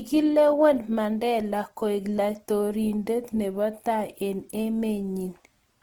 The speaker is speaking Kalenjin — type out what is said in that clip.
Kikilewen Mandela koleku laitoriande nebo tai eng' emenyin